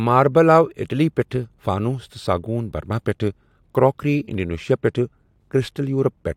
marble آو Italy پٮ۪ٹھ، فانوس تہٕ ساگون برما پٮ۪ٹھ، کراکری انڈونیشیا پٮ۪ٹھ، کرسٹل یورپ پٮ۪ٹھ